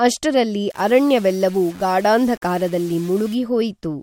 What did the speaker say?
ಅಷ್ಟರಲ್ಲಿ ಅರಣ್ಯವೆಲ್ಲವೂ ಗಾಢಾಂಧಕಾರದಲ್ಲಿ ಮುಳುಗಿ ಹೋಯಿತು